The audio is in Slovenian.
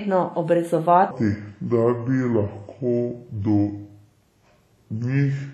redno obrezovati, da bi lahko do njih